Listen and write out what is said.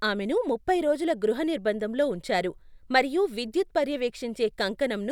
ఆమెను ముప్పై రోజుల గృహ నిర్బంధంలో ఉంచారు మరియు విద్యుత్ పర్యవేక్షించే కంకణంను